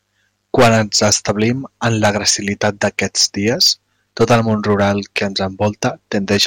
Quan ens establim en la gracilitat d'aquests dies, tot el món rural que ens envolta tendeix